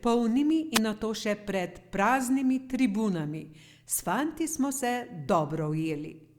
polnimi in nato še pred praznimi tribunami: "S fanti smo se dobro ujeli.